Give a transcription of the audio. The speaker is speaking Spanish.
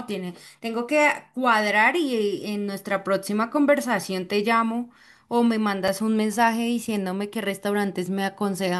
tiene, tengo que cuadrar y en nuestra próxima conversación te llamo o me mandas un mensaje diciéndome qué restaurantes me aconsejas